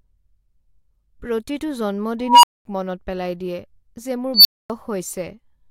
প্ৰতিটো জন্মদিনেই মোক মনত পেলাই দিয়ে যে মোৰ বয়স হৈছে।